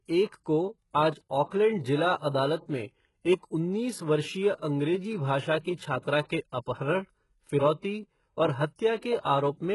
एक को आज ऑकलैंड जिला अदालत में एक उन्नीस वर्षीय अंग्रेजी भाषा की छात्रा के अपहरण, फिरौती और हत्या के आरोप में